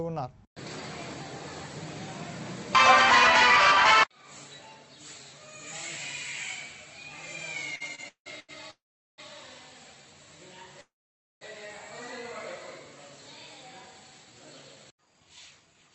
పాల్గొన్నారు